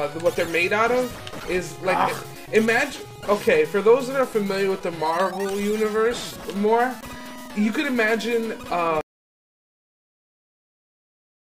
what they're made out of is like ah. imagine. Okay, for those that are familiar with the Marvel universe more, you could imagine um, being